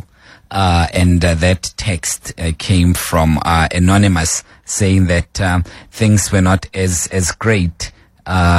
Uh, and uh, that text uh, came from uh, anonymous saying that um, things were not as as great uh,